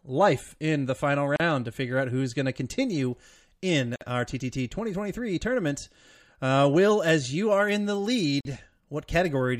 life in the final round to figure out who's going to continue in our TTT 2023 tournament. Uh, Will, as you are in the lead, what category